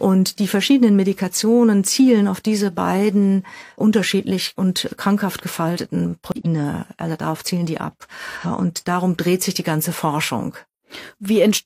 Und die verschiedenen Medikationen zielen auf diese beiden unterschiedlich und krankhaft gefalteten Proteine. Also darauf zielen die ab. und darum dreht sich die ganze Forschung. Wie entstehen